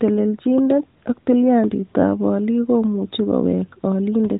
Telelchinet ak tilyanditab olik komuchi kowek olindet